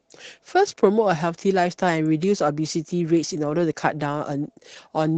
first promote a healthy lifestyle reduce obesity rates in order to cut down on on